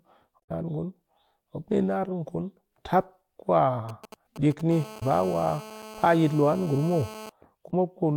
naan ngun mop nin ar ngu n ku tap kwa dick ni baa waa pee a yitluwan ngurum mop muw ku mop ɗɨ